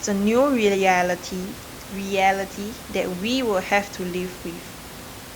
a new reality reality that we'll have to live with